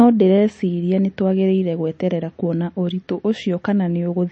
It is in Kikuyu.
ndĩreciria nĩtuagĩrĩire gweterera kuona ũritũ ũcio kana nĩugũthie